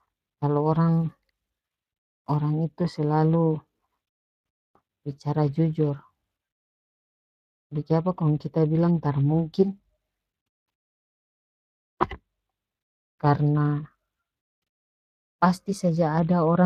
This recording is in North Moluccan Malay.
kalo orang orang itu selalu bicara jujur bikiapa kong kita bilang tara mungkin karena pasti saja ada orang